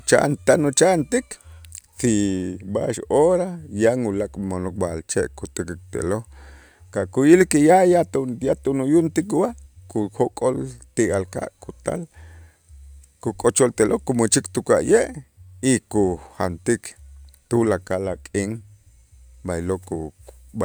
ucha'an tan ucha'antik si b'a'ax hora yan ulaak' mo'nok b'a'alche' kut'äkik te'lo', ka' kuyilik ya- ya tun- tunuyuntik kub'aj kujok'ol ti alka' kutal kuk'ochol te'lo' kumächik tuka'ye' y kujantik tulakal a k'in, b'aylo' ku